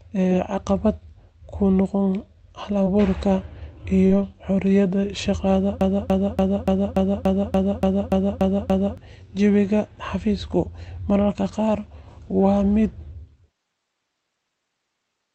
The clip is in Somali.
ay caqibad kunoqoni, karta hal aburka iyoh xoriyada shaqala jawiga xafiska maraka qar waa mid xiran aan